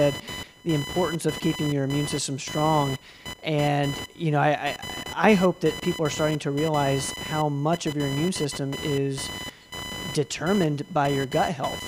said, the importance of keeping your immune system strong. And you know, I, I, I hope that people are starting to realize how much of your immune system is determined by your gut health.